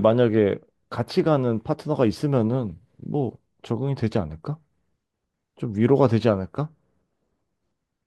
만약에 같이 가는 파트너가 있으면은 뭐 적응이 되지 않을까? 좀 위로가 되지 않을까?